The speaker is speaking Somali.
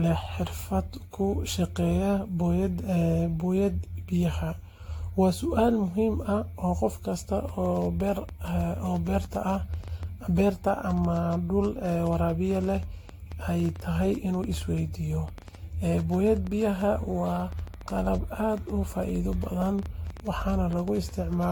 leh xirfad uu ku shaqeeyo booyad biyaha? Waa su’aal muhiim ah oo qof kasta oo beerta ama dhul waraabiya leh ay tahay inuu is weydiiyo. Booyad biyaha waa qalab aad u faa’iido badan, waxaana lagu isticmaalaa